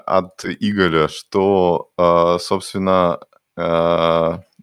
от Игоря, что, а, собственно, а,